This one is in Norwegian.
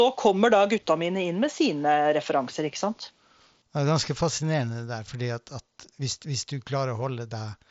kommer da gutta mine inn med sine referanser, ikke sant. Det er ganske fascinerende det der, fordi at, at hvis, hvis, du klarer å holde deg